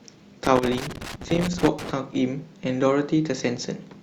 Tao Li James Wong Tuck Yim and Dorothy Tessensohn